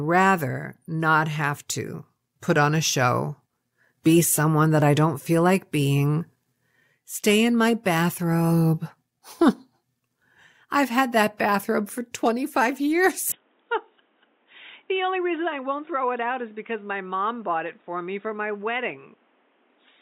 rather not have to put on a show, be someone that I don't feel like being, stay in my bathrobe. I've had that bathrobe for 25 years. the only reason I won't throw it out is because my mom bought it for me for my wedding